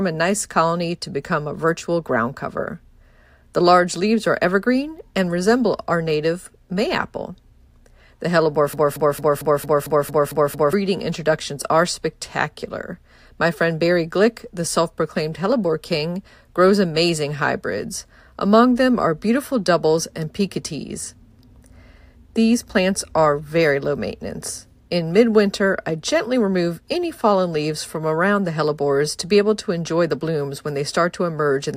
a nice colony to become a virtual ground cover. The large leaves are evergreen and resemble our native mayapple. The hellebore breeding introductions are spectacular. My friend Barry Glick, the self proclaimed hellebore king, grows amazing hybrids. Among them are beautiful doubles and picotees. These plants are very low maintenance. In midwinter, I gently remove any fallen leaves from around the hellebores to be able to enjoy the blooms when they start to emerge in